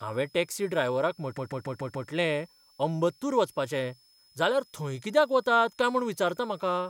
हावें टॅक्सी ड्रायव्हराक म्हटलें, अंबत्तूर वचपाचें, जाल्यार थंय कित्याक वतात काय म्हूण विचारता म्हाका!